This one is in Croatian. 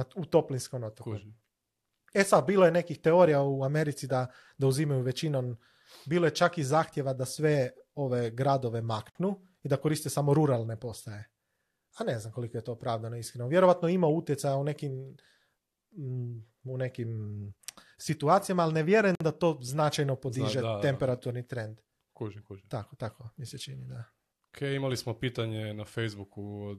u Toplinskom otoku. E sad, bilo je nekih teorija u Americi da, da uzimaju većinom, bilo je čak i zahtjeva da sve ove gradove maknu i da koriste samo ruralne postaje. A ne znam koliko je to opravdano iskreno. Vjerovatno ima utjecaja u nekim, mm, u nekim situacijama, ali ne vjerujem da to značajno podiže temperaturni trend. Tako, tako mi se čini, da. Ok, imali smo pitanje na Facebooku